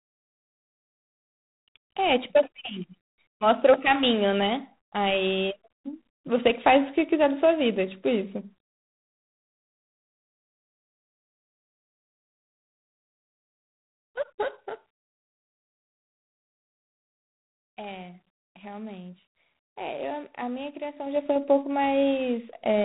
É, tipo assim, mostra o caminho, né? Aí você que faz o que quiser da sua vida, tipo isso. É, realmente. É, eu, a minha criação já foi um pouco mais,